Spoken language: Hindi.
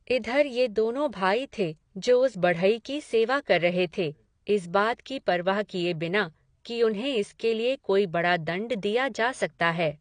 इधर ये दोनों भाई थे जो उस बढ़ई की सेवा कर रहे थे, इस बात की परवाह किए बिना कि उन्हें इसके लिए कोई बड़ा दंड दिया जा सकता है।